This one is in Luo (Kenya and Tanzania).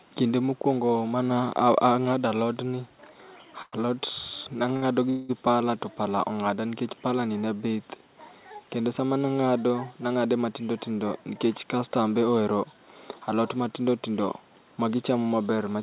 Kinde mokuongo mane ang'ado alodni, alot ne ang'ado gi pala to pala ong'ada nikech palani ne bith. Kane ang'ado ne ang'ado matindo tindo nikech kastambe ohero alot matindo tindo magichamo maber,